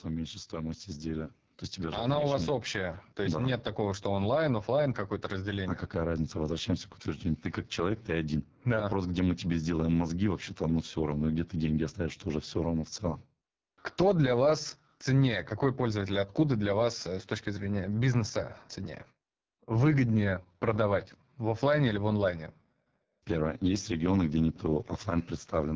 уменьшить стоимость изделия. То есть тебя а же Она у вас общая. То есть да. нет такого, что онлайн, офлайн какое-то разделение. А какая разница? Возвращаемся к утверждению. Ты как человек, ты один. Да. Вопрос, где мы тебе сделаем мозги, вообще-то оно все равно. И где ты деньги оставишь, тоже все равно в целом. Кто для вас цене, Какой пользователь? Откуда для вас э, с точки зрения бизнеса цене Выгоднее продавать в офлайне или в онлайне? Первое. Есть регионы, где нет офлайн представленности.